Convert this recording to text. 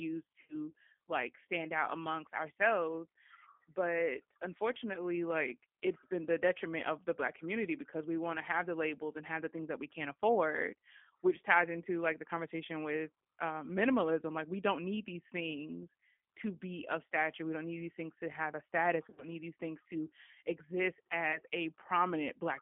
use to like stand out amongst ourselves but unfortunately like it's been the detriment of the black community because we want to have the labels and have the things that we can't afford which ties into like the conversation with um, minimalism like we don't need these things to be of stature. We don't need these things to have a status. We don't need these things to exist as a prominent black